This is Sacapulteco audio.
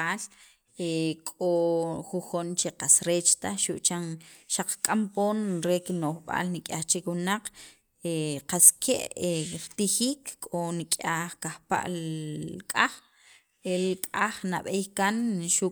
k'o jujon che qas reech taj xu' chan xaq k'am poon re qano'jb'aal re jun chek wunaq qas ke' ritijiik k'o nik'yaj kajpa' li k'aj, el k'aj nab'eey kaan xu'